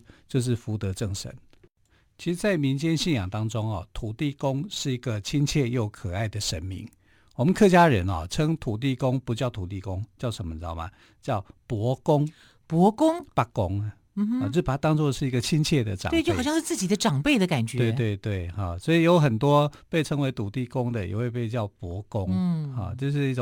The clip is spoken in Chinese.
就是福德正神。其实，在民间信仰当中啊，土地公是一个亲切又可爱的神明。我们客家人啊，称土地公不叫土地公，叫什么你知道吗？叫伯公、伯公、伯公。嗯，就把它当做是一个亲切的长辈，对，就好像是自己的长辈的感觉。对对对，哈，所以有很多被称为土地公的，也会被叫伯公，嗯，哈，就是一